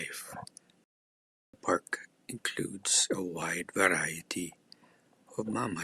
park includes a wide variety of